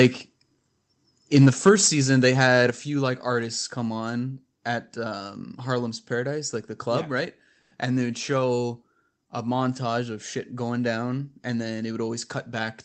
Like in the first season they had a few like artists come on at um, Harlem's Paradise, like the club, yeah. right? And they would show a montage of shit going down, and then it would always cut back